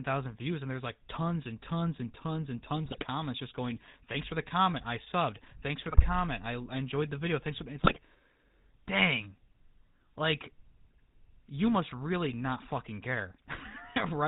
10,000 views, and there's like tons and tons and tons and tons of comments just going, Thanks for the comment. I subbed. Thanks for the comment. I, I enjoyed the video. Thanks for the-. It's like, dang. Like, you must really not fucking care.